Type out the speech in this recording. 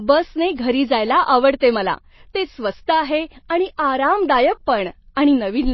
बसने घरी जायला आवडते मला. ते स्वस्त आहे आणि आरामदायक पण आणि नवीन